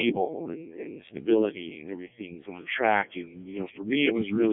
stable and, and stability and everything's on track. And, you know, for me, it was really